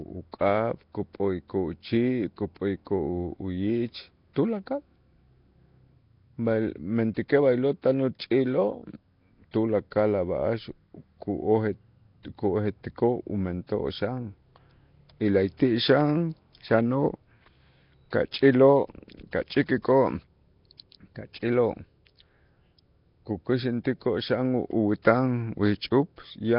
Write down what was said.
uk'ab', kup'o'ikoo' uchi', kup'o'ikoo' uyich tulakal, b'el mentäkej b'aylo' tan uchiloo' tulakal a' b'a'ax ku'oje- ku'ojetikoo' umentoo' xan y la'ayti' xan xanoo' kach'iloo' kach'ikikoo' kach'iloo' kukäxäntikoo' xan o uyätan u ixch'up